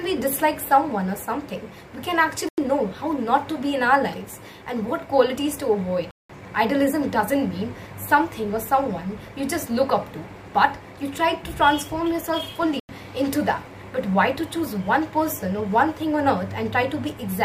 we dislike someone or something, we can actually know how not to be in our lives and what qualities to avoid. Idolism doesn't mean something or someone you just look up to, but you try to transform yourself into that. But why to choose one person or one thing on earth and try to be exactly